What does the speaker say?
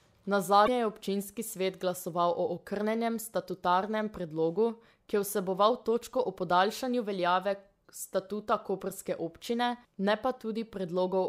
Nazadnje je občinski svet glasoval o okrnjenem statutarnem predlogu, ki je vseboval točko o podaljšanju veljave statuta koprske občine, ne pa tudi predlogov